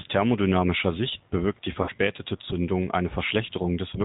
thermodynamischer Sicht bewirkt die verspätete Zündung eine Verschlechterung des